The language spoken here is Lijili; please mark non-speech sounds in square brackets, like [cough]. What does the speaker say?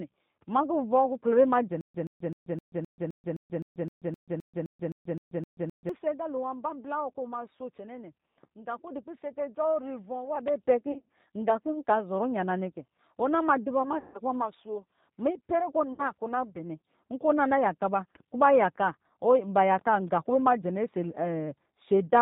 nɛ pisɛ agalo nwa bla bla nga kɔ di pisɛ ki adza wɔri vɔɔ kɔ ba pɔ ki nga ki ka zɔrɔ nyana nɛ kɛ ɔ na madi ba mada ki ba ma so mipɛrɛ kɔ na kɔ na bɛ nɛ nkɔ na kɔ naya ka nga kɔ majɛ nɛ isi [hesitation] seda